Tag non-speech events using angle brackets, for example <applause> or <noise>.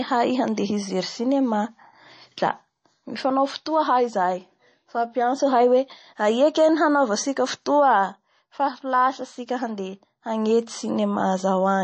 ahay handeha hijery cinema <noise> la nifanao fotoa anay zay, mifamapiantso ahay hoe aia keny ny hanaovatsika fotoa fa ho lasa tsika ahandeh hanety cinemazao